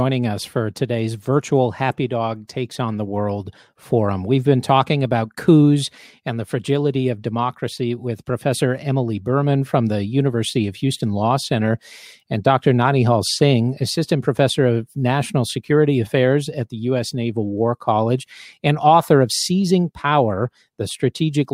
joining us for today's virtual Happy Dog Takes on the World Forum. We've been talking about coups and the fragility of democracy with Professor Emily Berman from the University of Houston Law Center and Dr. Naunihal Singh, Assistant Professor of National Security Affairs at the U.S. Naval War College and author of Seizing Power the strategic